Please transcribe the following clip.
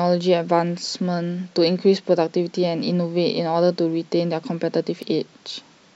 technology advancements to increase productivity and innovate in order to retain their competitive age